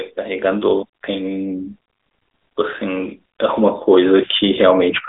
Carregador tem Assim, é uma coisa que realmente